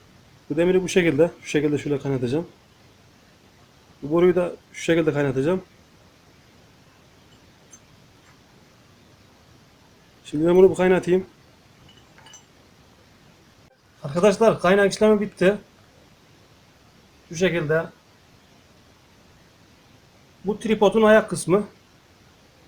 Bu demiri bu şekilde, şu şekilde şöyle kaynatacağım. Bu boruyu da şu şekilde kaynatacağım. Şimdi ben bunu bu kaynatayım. Arkadaşlar kaynak işlemi bitti. Şu şekilde. Bu tripodun ayak kısmı.